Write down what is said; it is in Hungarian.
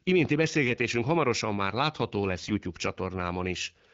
Iménti beszélgetésünk hamarosan már látható lesz YouTube csatornámon is.